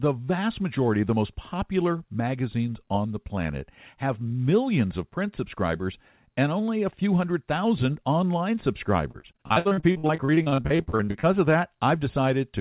The vast majority of the most popular magazines on the planet have millions of print subscribers and only a few hundred thousand online subscribers. I learned people like reading on paper, and because of that, I've decided to